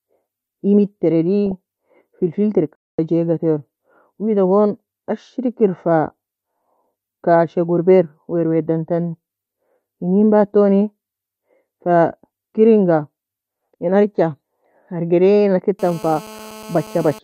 emid tereid, فلفل ter wida goon, wida gon ashirikr fa kasha gurber. Wer wer dan. Enin badta fa kir in ariga fa kir argaday nakitan bucha